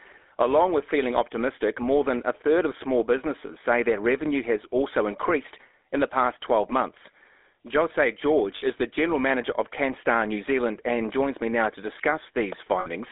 Along with feeling optimistic, more than a third of small businesses say their revenue has also increased in the past 12 months. Jose George is the general manager of CanStar New Zealand and joins me now to discuss these findings.